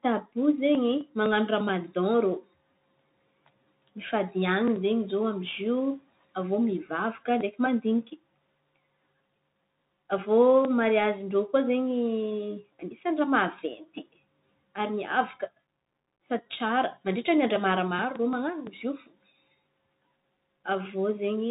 àby iô zeny, man̈ano ramadan rô. Mifady hanin̈y zen̈y amy zio, avô mivavaka ndraiky mandiniky. Avô mariazin-drô koa an̈isany raha maventy ary miavaka sady tsara. Mandritra ny andra maromaro man̈ano izy iô fô. Avô zen̈y